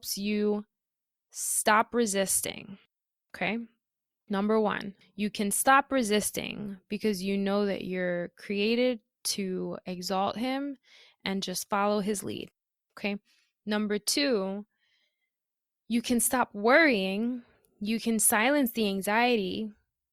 you stop resisting. Okay. Number one, you can stop resisting because you know that you're created to exalt him and just follow his lead. Okay. Number two, you can stop worrying, you can silence the anxiety